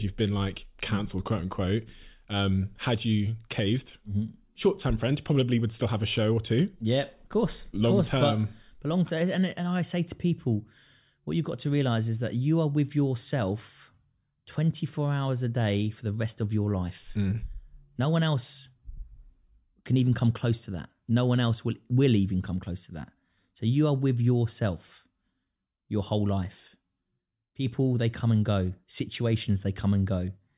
you've been like cancelled quote unquote, um, had you caved, mm-hmm. short term friend probably would still have a show or two. Yeah, of course. Long term, but, but long term, and and I say to people, what you've got to realize is that you are with yourself twenty four hours a day for the rest of your life. Mm. No one else can even come close to that. No one else will will even come close to that. So you are with yourself your whole life. People, they come and go. Situations, they come and go.